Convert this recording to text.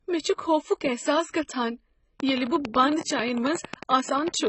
مےٚ چُھ خوفُک احساس گژھان ییلِہ بہٕ بند جاین منٛز آسان چُھس